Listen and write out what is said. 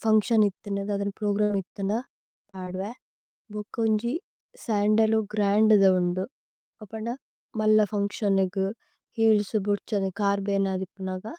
Function ഇത്തേനേ ദദന് programme ഇത്തേനേ। പദ്വേ ഉക്ക ഉന്ജി സന്ദലു ഗ്രന്ദു ദ ഉന്ദു। ഉപ്പന മല്ല ഫുന്ക്സിഓന് ഉഗു ഹീല്സു ബുദ്ഛ। കര്ബേന ദിപ്നഗ